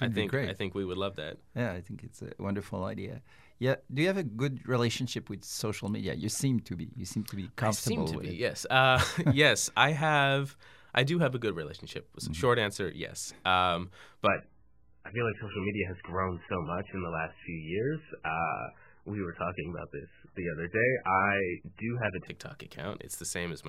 that I think be I think we would love that. Yeah, I think it's a wonderful idea. Yeah, do you have a good relationship with social media? You seem to be. You seem to be comfortable. I seem to be. It. Yes. Uh, yes, I have. I do have a good relationship. Mm-hmm. Short answer, yes. Um, but I feel like social media has grown so much in the last few years. Uh, we were talking about this the other day. I do have a TikTok account. It's the same as